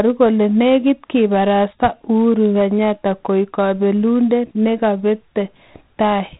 kole negiit kibarasta Uhuru kenyatta koek kabelindet kebebeta netai.